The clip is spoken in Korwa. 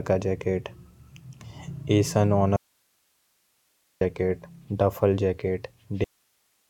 Jacket. Chef jacket, denim